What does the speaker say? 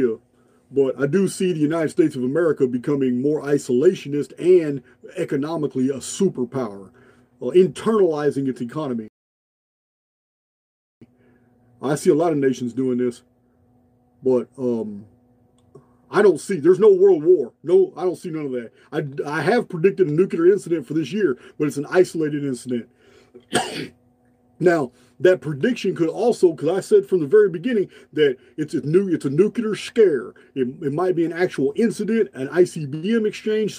But I do see the United States of America becoming more isolationist and economically a superpower, uh, internalizing its economy. I see a lot of nations doing this. But um, I don't see there's no world war. No, I don't see none of that. I, I have predicted a nuclear incident for this year, but it's an isolated incident. now, that prediction could also, because I said from the very beginning that it's a new, it's a nuclear scare. It, it might be an actual incident, an ICBM exchange,